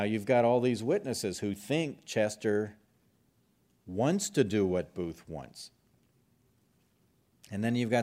you've got all these witnesses who think Chester wants to do what Booth wants. And then you've got